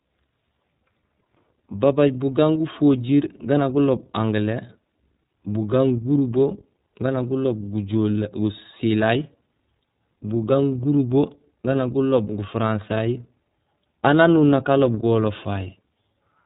Babaaj bugaan gufojiir gaan nak guloob anglais, bugaan gurubo gaan na gulook gojoole; gusilay, bugaan gurubo gaan na gulook gufaransy, aan hanuur nak aloob guholofay.